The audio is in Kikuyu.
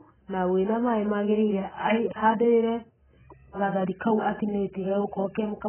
na wĩna maĩĩ magĩrĩire, ahandĩrĩre gathari kau atinĩtie gegũkorwo ke